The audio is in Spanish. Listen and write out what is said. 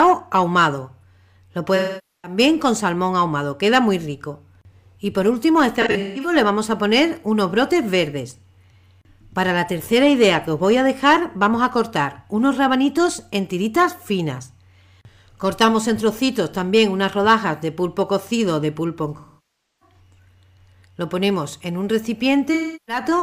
ahumado. Lo puedes también con salmón ahumado, queda muy rico. Y por último a este aperitivo le vamos a poner unos brotes verdes. Para la tercera idea que os voy a dejar vamos a cortar unos rabanitos en tiritas finas. Cortamos en trocitos también unas rodajas de pulpo cocido de pulpo en lo ponemos en un recipiente, plato,